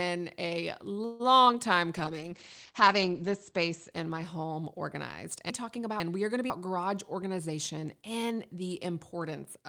been a long time coming having this space in my home organized. And we are going to be talking about garage organization and the importance